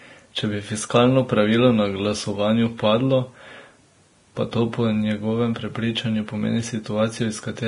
Če bi fiskalno pravilo na glasovanju padlo, pa to po njegovem prepričanju pomeni situacijo, iz katere